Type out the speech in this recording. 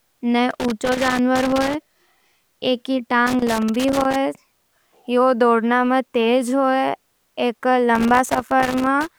तेज दौड़नो जानवरो हे। एकी तांग लांबी होवा, औ ज़्यादातर सवारी औ तेज सफर मं